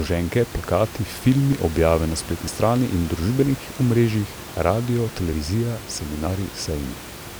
Zloženke, plakati, filmi, objave na spletni strani in družbenih omrežjih, radio, televizija, seminarji, sejmi.